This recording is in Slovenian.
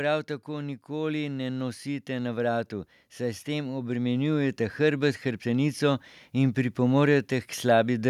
prav tako nikoli ne nosite na vratu, saj s tem obremenjujete hrbet, hrbtenico in pripomorete k slabi